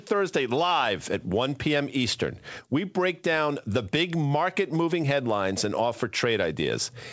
Thursday live at 1 p.m. Eastern. We break down the big market moving headlines and offer trade ideas.